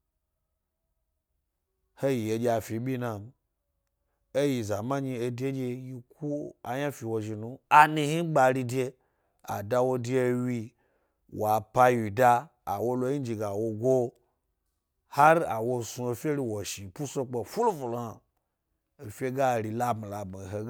he yi eɗya fi binam. E yi zamani ede nɗye yi ku ayna fi wo zhinu m, aimhn gbari de, a da wo de ewyi wa pa wyida a wo 10 yinji ge a wo go, hari a wo snu efe ri wo zhi puso pke’o ful fulu hna, efe ga ri labmi llabmi he